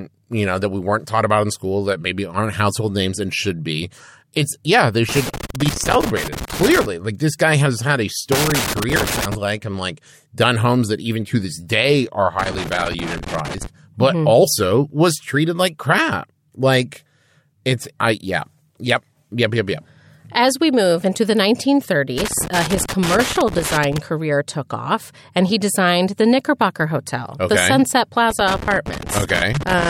you know, that we weren't taught about in school that maybe aren't household names and should be, it's yeah, they should be celebrated. Clearly, like this guy has had a storied career it sounds like I'm like done homes that even to this day are highly valued and prized, but mm-hmm. also was treated like crap. Like it's I yeah. Yep. Yep, yep, yep. As we move into the 1930s, uh, his commercial design career took off, and he designed the Knickerbocker Hotel, okay. the Sunset Plaza Apartments. Okay. Um,